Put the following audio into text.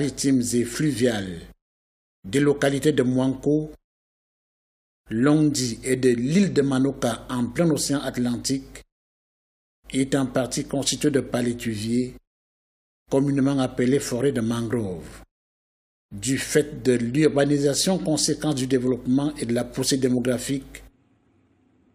maritimes et fluviales des localités de Mwanko, Londi et de l'île de Manoka en plein océan Atlantique est en partie constitué de palétuviers, communément appelés forêts de mangroves. Du fait de l'urbanisation conséquente du développement et de la procédure démographique,